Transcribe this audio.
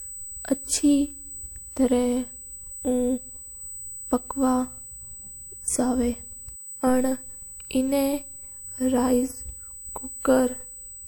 अच्छी तारा उ पकवा जावा हा। एना कुकर